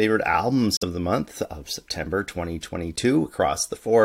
favorite albums of the month of September 2022 across the four